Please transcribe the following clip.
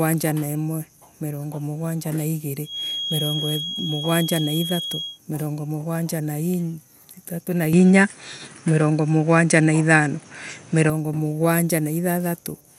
mugwanja na imwe. mirongo mugwanja na igiire. mirongo mugwanja na ithatu. mirongo mugwanja na inya. mirongo mugwanja na ithano. mirongo mugwanja na ithathatu.